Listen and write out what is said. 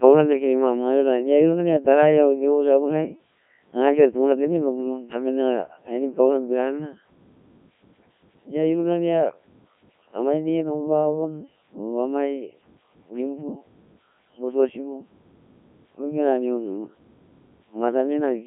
pauiran deke nimuan manga ururain niairu nanga tarai au niousa punai, nangakean tunat tunian ou burun tamina ainim pauran biran na. Nia igunan nia amain nian oubaon oamai nimpu motou asipu oingera nion matan ne nai